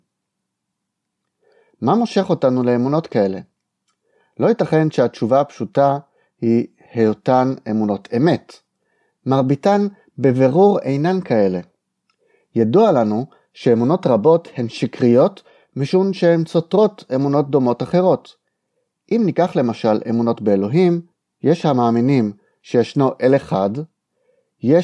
מה מושך אותנו לאמונות כאלה? לא ייתכן שהתשובה הפשוטה היא היותן אמונות אמת. מרביתן בבירור אינן כאלה. ידוע לנו שאמונות רבות הן שקריות משום שהן סותרות אמונות דומות אחרות. אם ניקח למשל אמונות באלוהים, יש המאמינים שישנו אל אחד, יש